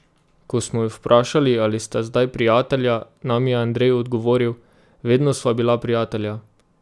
Ko smo ju povprašali, ali sta zdaj prijatelja, nam je Andrej odgovoril: "Vedno sva bila prijatelja.